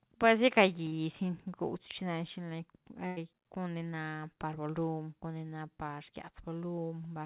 pues gickagizini, gigwiu siu xina gy, xina gy, cun ni na par volum cun ni na par giatz volum va,